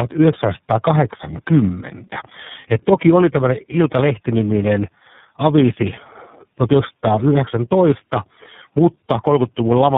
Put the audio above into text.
1980. Et toki oli tämmöinen iltalehtiniminen aviisi 1919, mutta 30-luvun laman